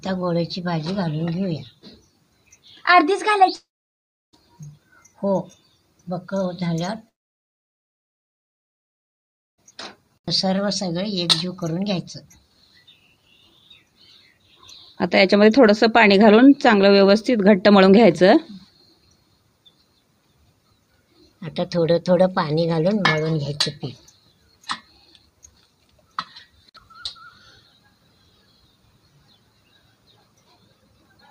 आता गोळ्याची भाजी घालून घेऊया अर्धीच घालायची हो बक झाल्यावर सर्व सगळं एकजीव करून घ्यायचं आता याच्यामध्ये थोडंसं पाणी घालून चांगलं व्यवस्थित घट्ट मळून घ्यायचं आता थोडं थोडं पाणी घालून मळून घ्यायचं पीठ